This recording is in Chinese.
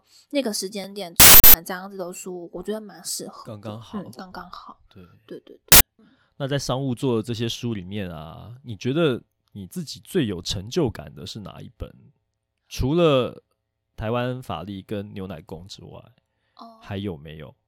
那个时间点出版这样子的书，我觉得蛮适合，刚刚好，刚刚好。对，对对对。那在商务做这些书里面啊，你觉得你自己最有成就感的是哪一本？除了？台湾法律跟牛奶工之外，哦，还有没有？